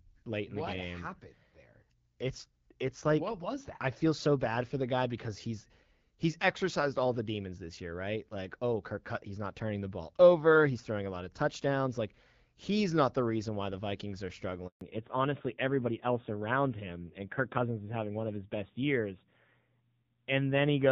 late in the what game. What happened there? It's it's like what was that? I feel so bad for the guy because he's he's exercised all the demons this year, right? Like, oh, Kirk, he's not turning the ball over. He's throwing a lot of touchdowns. Like, he's not the reason why the Vikings are struggling. It's honestly everybody else around him. And Kirk Cousins is having one of his best years. And then he